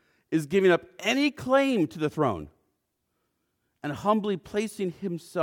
is giving up any claim to the throne and humbly placing himself